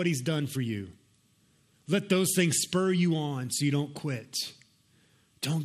He's done for you. Let those things spur you on so you don't quit. Don't